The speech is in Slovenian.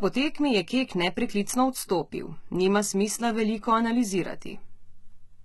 po tekmi je Kek nepreklicno odstopil: "Nima smisla veliko analizirati.